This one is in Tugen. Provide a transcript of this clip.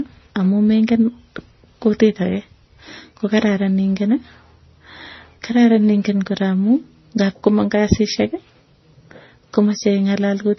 amu ko mengen kutit age ko kararan ingan, kararan ingen kora amu ngap komang kasisiek komache ingalal